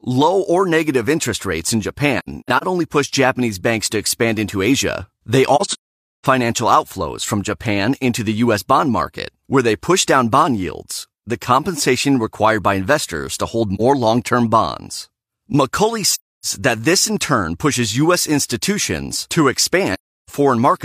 Low or negative interest rates in Japan not only push Japanese banks to expand into Asia, they also lead to financial outflows from Japan into the U.S. bond market, where they push down bond yields, the compensation required by investors to hold more long term bonds. McCauley says that this in turn pushes U.S. institutions to expand foreign markets